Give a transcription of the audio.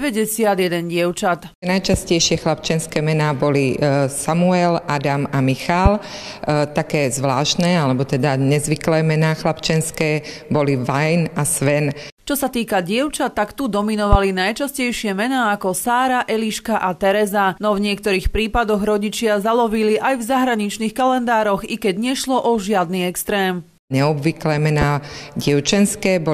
91 dievčat. Najčastejšie chlapčenské mená boli e, Samuel, Adam a Michal. E, také zvláštne, alebo teda nezvyklé mená chlapčenské boli Vajn a Sven. Čo sa týka dievčat, tak tu dominovali najčastejšie mená ako Sára, Eliška a Tereza, no v niektorých prípadoch rodičia zalovili aj v zahraničných kalendároch, i keď nešlo o žiadny extrém. Neobvyklé mená dievčenské